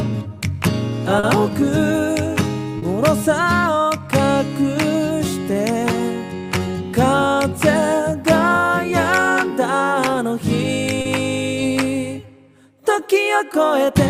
青く時を越え